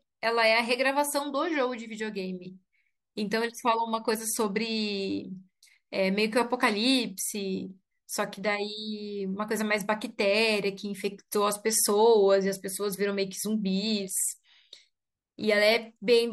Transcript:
ela é a regravação do jogo de videogame. Então, eles falam uma coisa sobre É meio que o apocalipse, só que daí uma coisa mais bactéria que infectou as pessoas e as pessoas viram meio que zumbis. E ela é bem